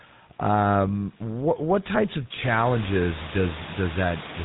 um, what what types of challenges does does that does